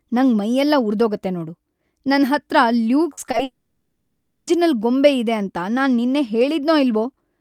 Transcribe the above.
ನಂಗ್ ಮೈಯೆಲ್ಲ ಉರ್ದೋಗತ್ತೆ ನೋಡು. ನನ್ಹತ್ರ ಲ್ಯೂಕ್ ಸ್ಕೈವಾಕರ್‌ದು ಒರಿಜಿನಲ್‌ ಗೊಂಬೆ ಇದೆ ಅಂತ ನಾನ್ ನಿನ್ನೆ ಹೇಳಿದ್ನೋ ಇಲ್ವೋ?